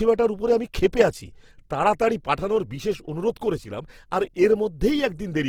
পরিষেবাটার ওপরে আমি ক্ষেপে আছি। তাড়াতাড়ি পাঠানোর বিশেষ অনুরোধ করেছিলাম আর এর মধ্যেই এক দিন দেরি